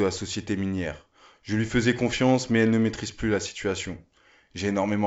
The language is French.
la société minière. Je lui faisais confiance, mais elle ne maîtrise plus la situation. J'ai énormément